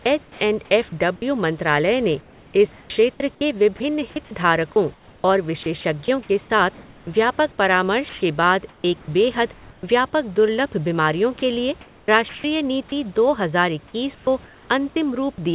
H and F W मंत्रालय ने इस क्षेत्र के विभिन्न हितधारकों और विशेषज्ञों के साथ व्यापक परामर्श के बाद एक बेहद व्यापक दुर्लभ बीमारियों के लिए राष्ट्रीय नीति दो हज़ार इक्कीस को अंतिम रूप दिया